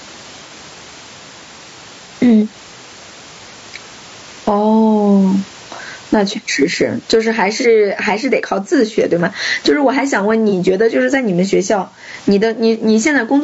嗯。哦，那确实是，就是还是还是得靠自学，对吗？就是我还想问，你觉得就是在你们学校，你的你你现在工